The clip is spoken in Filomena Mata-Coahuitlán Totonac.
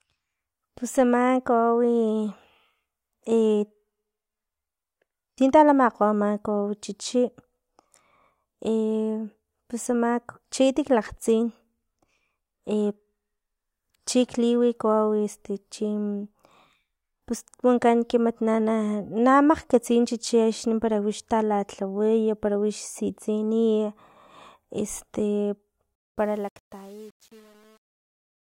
Pus ama kawawi e ti talamakgo chichi i pus ama chi ekit klakgtsin e chik liwi kawau este chin pus wankan wue na na namakgkatsi chichi axni para wix talatlaway para wix sitsiy i este para laktayay chiwani